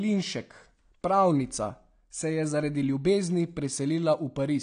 Dolinšek, pravnica, se je zaradi ljubezni preselila v Pariz.